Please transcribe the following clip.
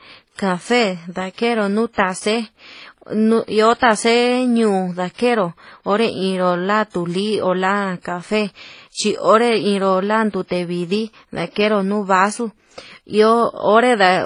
cafe, ndakenruu nuu taxe'e nu iho taxe'e ñuu ndakeru onre inruu la tuli o la cafe chi onre linru la rutevidii ndakenru nuu vaso iho